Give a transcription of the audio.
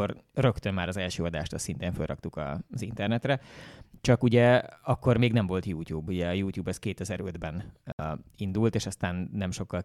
rögtön már az első adást azt szintén felraktuk az internetre. Csak ugye akkor még nem volt YouTube, ugye a YouTube ez 2005-ben uh, indult, és aztán nem sokkal